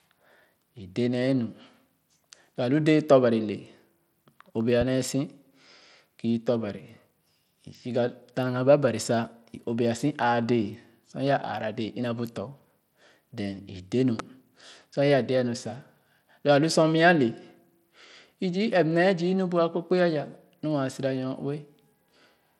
i dé nee nu lo alu dɛɛ tɔ̃ Bari le obia nee si kii tɔ̃ Bari i si ga taagah ba Bari sa i obia si ãã dɛɛ sor yaa ããra dɛɛ i na bu tɔ̃ then i dé nu sor yaa dé nu sa lo a lu sor mya le i zii ɛp nee nu bu akpo kpéé aya nu a sira nyɔɔ-ue